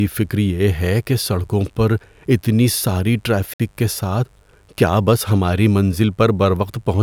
فکر یہ ہے کہ سڑکوں پر اتنی ساری ٹریفک کے ساتھ کیا بس ہماری منزل پر بروقت پہنچ